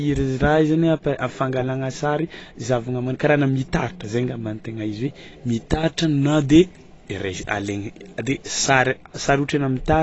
raha io zany appa- fangalana sary izahana raha kara anao mitaratra zay ngamba nhy tegna izy hoe mitaratra na avy de raisin- alegny sary ohatra anao mitaratra